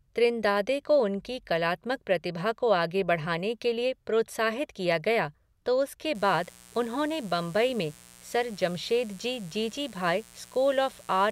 त्रिनदादे को उनकी कलात्मक प्रतिभा को आगे बढ़ाने के लिए प्रोत्साहित किया गया तो उसके बाद, उन्होंने बंबई में sir Jamshedji Jeejeebhoy school of art